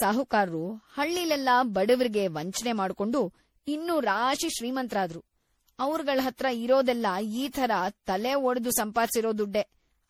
ಸಾಹುಕಾರ್ರು ಹಳ್ಳಿಲೆಲ್ಲ ಬಡವ್ರಿಗೆ ವಂಚ್ನೆ ಮಾಡ್ಕೊಂಡು ಇನ್ನೂ ರಾಶಿ ಶ್ರೀಮಂತ್‌ರಾದ್ರು. ಅವ್ರ್‌ಗಳ್ಹತ್ರ ಇರೋದೆಲ್ಲ ಈ ಥರ ತಲೆಒಡ್ದು ಸಂಪಾದ್ಸಿರೋ ದುಡ್ಡೇ..